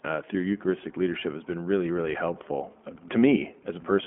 uh, through Eucharistic leadership has been really really helpful to me as a person